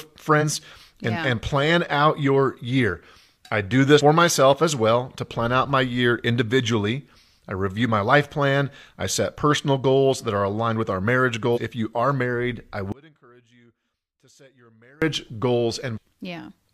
friends, and, yeah. and plan out your year. I do this for myself as well to plan out my year individually. I review my life plan. I set personal goals that are aligned with our marriage goals. If you are married, I would marriage goals and Yeah